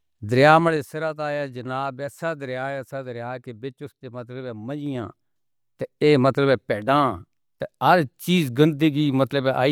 دریا میں سر آیا جناب۔ ایسا دریاۓ سدر آیا۔ دے بیچ اُسے مطلب مَجیاں۔ اے مطلب ڈال تو ہر چیز گندگی مطلب آئی